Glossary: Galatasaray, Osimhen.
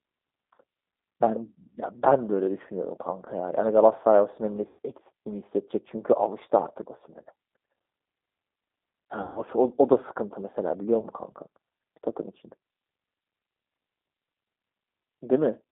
Ben ya ben de öyle düşünüyorum kanka ya. Yani Galatasaray Osimhen'in es- eksikliğini hissedecek çünkü alıştı artık Osimhen'e. Yani o, o da sıkıntı mesela biliyor musun kanka? Bir takım için. Değil mi?